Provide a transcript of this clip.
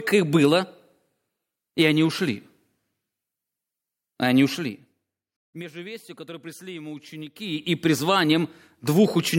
их было, и они ушли. Они ушли. Между вестью, которую принесли ему ученики, и призванием двух